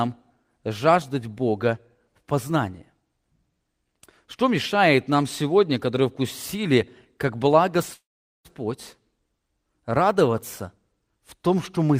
жаждать Бога в познании? Что мешает нам сегодня, которые вкусили, как благ Господь, радоваться в том, что мы